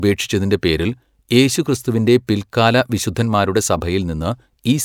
ഉപേക്ഷിച്ചതിന്റെ പേരിൽ യേശുക്രിസ്തുവിന്റെ പിൽക്കാല വിശുദ്ധന്മാരുടെ സഭയിൽ നിന്ന് ഈ